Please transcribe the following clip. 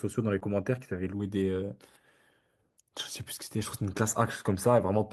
sociaux, dans les commentaires, qu'ils avaient loué des. euh, Je sais plus ce que c'était, je crois que c'était une classe A, quelque chose comme ça, et vraiment pas